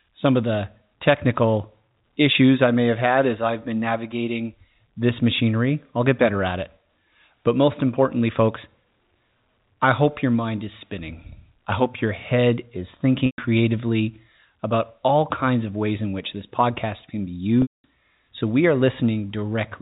some of the technical issues I may have had as I've been navigating this machinery. I'll get better at it. But most importantly, folks, I hope your mind is spinning. I hope your head is thinking creatively about all kinds of ways in which this podcast can be used. So we are listening directly